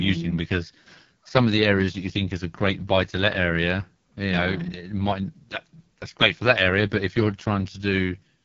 mm. using, because some of the areas that you think is a great buy to let area, you know, yeah. it might that, that's great for that area, but if you're trying to do